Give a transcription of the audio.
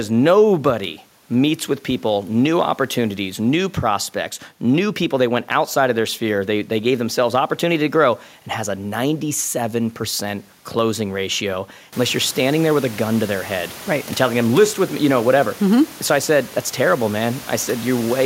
nobody meets with people, new opportunities, new prospects, new people. They went outside of their sphere. They, they gave themselves opportunity to grow and has a 97% closing ratio, unless you're standing there with a gun to their head right. and telling them, list with me, you know, whatever. Mm-hmm. So I said, that's terrible, man. I said, you're way